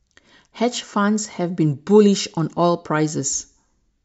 hedge funds have been bullish on oil prices